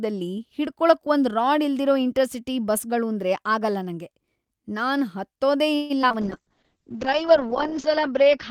ಹಿಡ್ಕೊಳಕ್‌ ಒಂದ್ ರಾಡ್ ಇಲ್ದಿರೋ ಇಂಟರ್‌-ಸಿಟಿ ಬಸ್ಗಳೂಂದ್ರೇ ಆಗಲ್ಲ ನಂಗೆ, ನಾನ್‌ ಹತ್ತೋದೇ ಇಲ್ಲ ಅವನ್ನ. ಡ್ರೈವರ್‌ ಒಂದ್ಸಲ ಬ್ರೇಕ್‌